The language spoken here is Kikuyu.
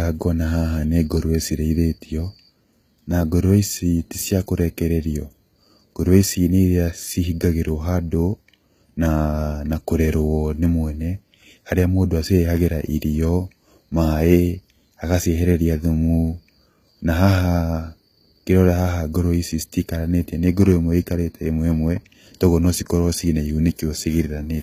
ngona haha nĩ ngũrũe cirĩithĩtio, na ngũrũe ici ticia kũrekererio. Ngũrũe ici nĩiria cihingagĩrwo handũ, na kũrerwo nĩ mwene, harĩa mũndũ aciheyagĩra irio, maaĩ agaciehereria thumu. Na haha ngĩrora haha ngũrũe ici citikaranĩtie nĩ ngũrũe ĩmwe ĩikarĩte ĩmwe ĩmwe koguo no cikorwo ciĩ na ihu nĩkĩo cigiranĩtio.